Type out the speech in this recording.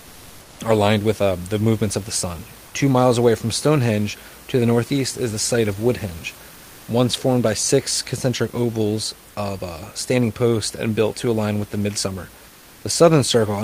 are aligned with um, the movements of the sun, Two miles away from Stonehenge, to the northeast is the site of Woodhenge, once formed by six concentric ovals of a standing post and built to align with the midsummer. The southern circle,